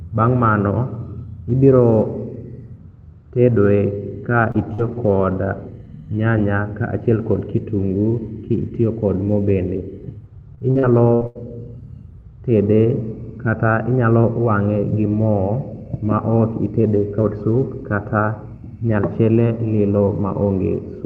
Bang' mano ibirotedoe ka itiyo kod nyanya kaachiel kod kitungu kitiyo kod mo bende. Inyalo tede kata inyalo wang'e gi mo ma okitede kod sup kata inyal chiele lilo maonge